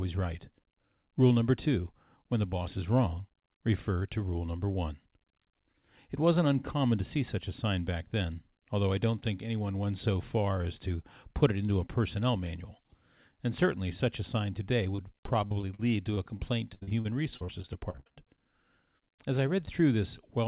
right. Rule number two when the boss is wrong, refer to rule number one. It wasn't uncommon to see such a sign back then, although I don't think anyone went so far as to put it into a personnel manual. And certainly such a sign today would probably lead to a complaint to the Human Resources Department. As I read through this well